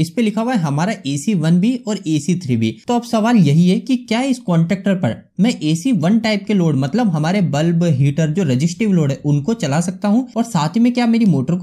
इस पे लिखा हुआ है हमारा ए सी वन भी और ए सी थ्री भी तो अब सवाल यही है की क्या इस कॉन्टेक्टर पर मैं एसी वन टाइप के लोड मतलब हमारे बल्ब हीटर जो रजिस्टिव लोड है उनको चला सकता हूँ और साथ ही में क्या मेरी मोटर को